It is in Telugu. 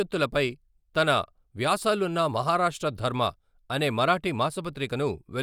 ఉపనిషత్తులపై తన వ్యాసాలున్న మహారాష్ట్ర ధర్మ అనే మరాఠీ మాసపత్రికను